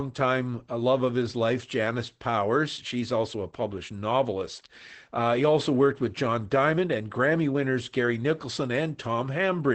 longtime uh, love of his life, Janice Powers. She's also a published novelist. Uh, he also worked with John Dymond and Grammy winners Gary Nicholson and Tom Hambridge